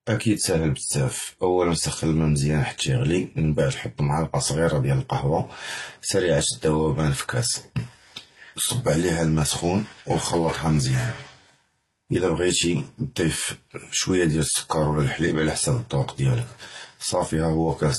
אַכֵּיד סַהֵלּ בְּזַבַּא, אוּלָא סַחַּן אֶל-מַא מְזִיּאַנָאן חַתָּא יִגְלִי, וּמִנְּבַּעְד חַטּ מַעְלֵקַה סְגִּירָה דִיַּאל אֶל-קָהְוֶה סַרִיעַת אֶל-זּוֹבּּוּן בְּכַּאס, וְסַבּ עָלֵיהּ אֶל-מַא סַחּוּן וְחַלַּטְהּ מְזִיּאַנָאן. אִלָּא בְּגִ'ת תְּזִיף שׁוּיָּא דֶּל-סּוּכַּר אוּ אֶל-חָלִיב עַל חִסַּאב אֶל-זּוּקּ דִיָּאלְכּ, סַפִּי, הַאהוּ כַּאס